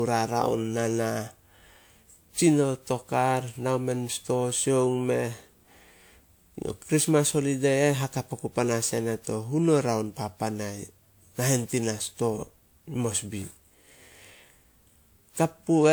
raraon, nanah, tsin on to kar nao men sto sioung meh. Krismas holidei eh, hakap oku panas yana to hunuo raon papan ai nahen tina sto, Mosbi. Kap pu